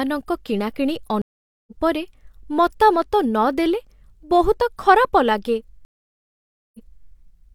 ସେମାନଙ୍କ କିଣାକିଣି ଉପରେ ମତାମତ ନଦେଲେ, ବହୁତ ଖରାପ ଲାଗେ।